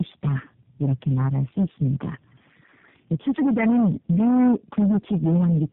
것이다. 이렇게 말할 수 있습니다. 예, 추스르다는 르 불규칙 용언이기